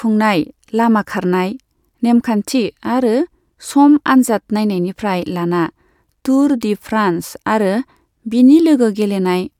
खुंनाय लामा खारनाय, नेमखान्थि आरो सम आन्जाद नायनायनिफ्राय लाना टुर डी फ्रान्स आरो बिनि लोगो गेलेनाय